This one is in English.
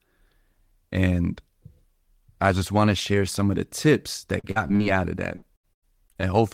And I just want to share some of the tips that got me out of that and hopefully